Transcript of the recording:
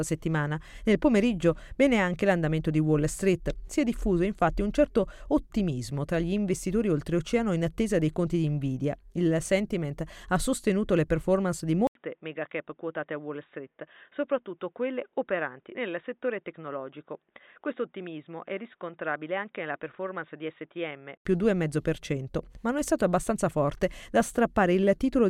settimana. Nel pomeriggio bene anche l'andamento di Wall Street. Si è diffuso infatti un certo ottimismo tra gli investitori oltreoceano in attesa dei conti di Nvidia. Il sentiment ha sostenuto le performance di molte megacap quotate a Wall Street, soprattutto quelle operanti nel settore tecnologico. Questo ottimismo è riscontrabile anche nella performance performance di STM, più 2,5%, ma non è stato abbastanza forte da strappare il titolo